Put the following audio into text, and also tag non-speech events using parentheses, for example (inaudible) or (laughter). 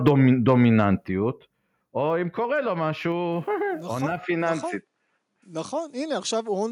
דומינ, דומיננטיות, או אם קורה לו משהו, (laughs) נכון, עונה נכון. פיננסית. נכון, נכון, הנה עכשיו הונדה